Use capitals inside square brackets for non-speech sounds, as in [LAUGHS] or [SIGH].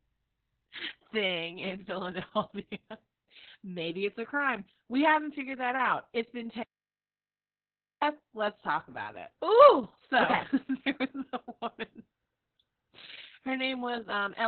[LAUGHS] thing in [LAUGHS] philadelphia maybe it's a crime we haven't figured that out it's been 10 death let's talk about it ooh so okay. [LAUGHS] there was a woman her name was um,